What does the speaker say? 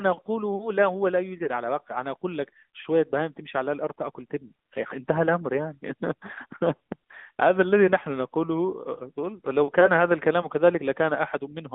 أنا أقوله لا هو لا يوجد على واقع أنا أقول لك شوية بهائم تمشي على الأرض تأكل تبن يا أخي، انتهى الأمر يعني هذا الذي نحن نقوله أقول لو كان هذا الكلام كذلك لكان أحد منهم